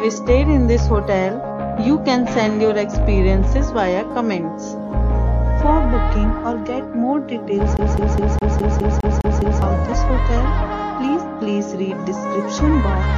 stayed in this hotel, you can send your experiences via comments. For booking or get more details about this hotel, please please read description